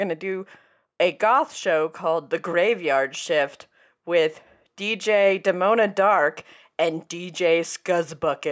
going to do a goth show called The Graveyard Shift with DJ Demona Dark and DJ Scuzzbucket.